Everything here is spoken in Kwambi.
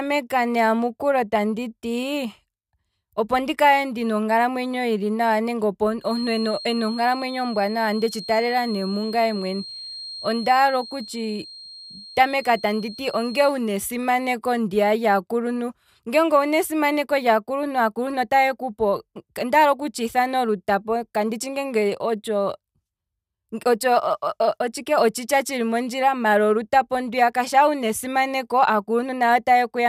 tameka neyamukulo tanditi, opo ndikale ndina onkalamwenyo ombwaanawa, nenge ndetshi taalela ne mungaye mwene, ondaala okutshi tameka tanditi, onge wuna esimaneko ndiya lyaakuluntu, ngeenge owuna esimaneko ndiya lyaakuluntu, aakuluntu otaye ku pe, ondaala okutshi ithana olutapo, kanditshi ngeenge otsho otsho otshike, otshitya tshili mondjila, maala olutapo ndwiyaka, shaa wuna esimaneko, aakuluntu nayo otaye